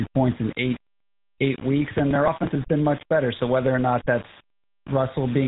points in eight eight weeks, and their offense has been much better. So whether or not that's Russell being